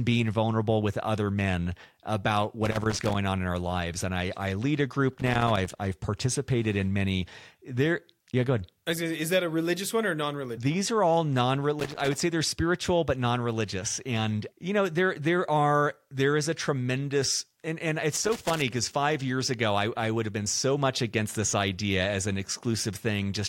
being vulnerable with other men about whatever's going on in our lives, and I, I lead a group now. I've I've participated in many. There, yeah, go ahead. Is that a religious one or non-religious? These are all non-religious. I would say they're spiritual but non-religious. And you know, there there are there is a tremendous and and it's so funny because five years ago I, I would have been so much against this idea as an exclusive thing just